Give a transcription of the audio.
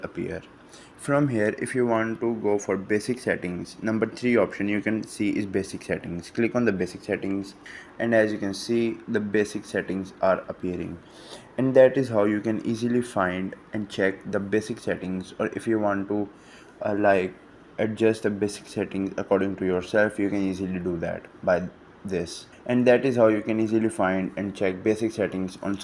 appear from here if you want to go for basic settings number three option you can see is basic settings click on the basic settings and as you can see the basic settings are appearing and that is how you can easily find and check the basic settings or if you want to uh, like adjust the basic settings according to yourself you can easily do that by this and that is how you can easily find and check basic settings on